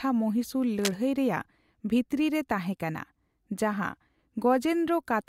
ᱢᱟᱨᱟᱴᱷᱟᱼᱢᱚᱦᱤᱥᱩᱨ ᱞᱟᱹᱲᱦᱟᱹᱭ ᱨᱮᱭᱟᱜ ᱵᱷᱤᱛᱨᱤ ᱨᱮ ᱛᱟᱦᱮᱸᱠᱟᱱᱟ, ᱡᱟᱦᱟᱸ ᱜᱚᱡᱮᱱᱫᱨᱚ ᱠᱟᱛᱷᱟ